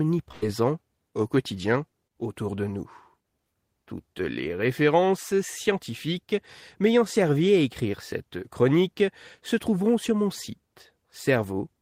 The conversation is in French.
omniprésents au quotidien autour de nous. Toutes les références scientifiques m'ayant servi à écrire cette chronique se trouveront sur mon site Cerveau